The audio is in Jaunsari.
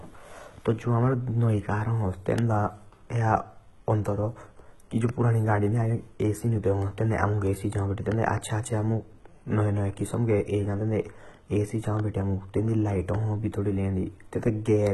से ह